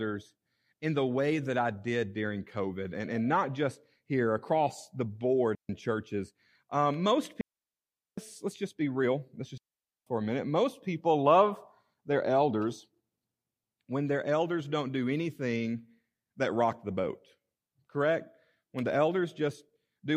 elders in the way that I did during COVID, and, and not just here, across the board in churches. Um, most let's, let's just be real, let's just for a minute. Most people love their elders when their elders don't do anything that rock the boat, correct? When the elders just do